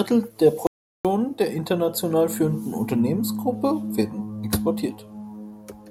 Drittel der Produktion der international führenden Unternehmensgruppe werden exportiert.